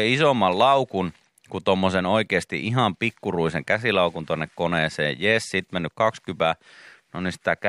isomman laukun kuin tuommoisen oikeasti ihan pikkuruisen käsilaukun tuonne koneeseen. Jes, sit mennyt 20, no niin sitä